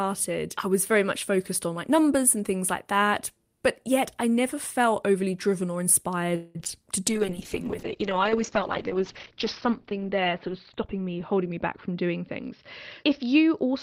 started I was very much focused on like numbers and things like that but yet I never felt overly driven or inspired to do anything with it. You know, I always felt like there was just something there sort of stopping me, holding me back from doing things. If you